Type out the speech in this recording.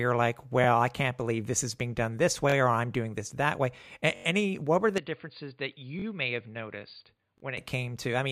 you're like, well, I can't believe this is being done this way, or I'm doing this that way? Any what were the differences that you may have noticed when it came to? I mean,